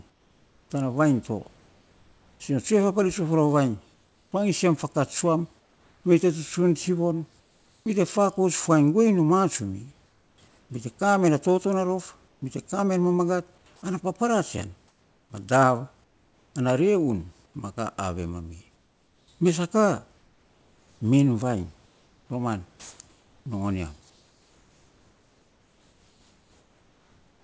tana vainy to so tsue faparits of rom vainy pagis yam fakats tsuam me te tsuntsun tsivon mi te fakats fuan guei numa tsumi mi te ka na toto narof mi te ka me na mamagat ana papara jian madav ana reun ma ka ave mami, mes sa ka min vainy roman nogon yam.